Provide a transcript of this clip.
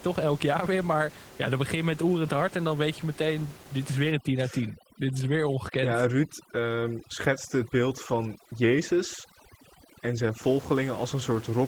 toch elk jaar weer. Maar ja, dan begin je met Oerend Hart en dan weet je meteen, dit is weer een 10 uit 10. Dit is weer ongekend. Ja, Ruud ehm, schetste het beeld van Jezus en zijn volgelingen als een soort rock